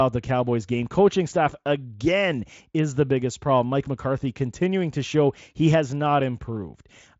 the Cowboys game. Coaching staff, again, is the biggest problem. Mike McCarthy continuing to show he has not improved.